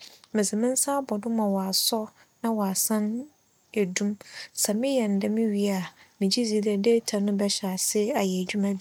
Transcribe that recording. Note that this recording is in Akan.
medze me nsa abͻ do ma asͻ na ͻasan edum. Sɛ meyɛ no dɛm wie a, megye dzi dɛ deta no bɛhyɛ ase ayɛ edwuma